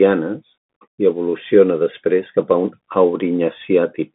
mosterianes i evoluciona després cap a un aurinyacià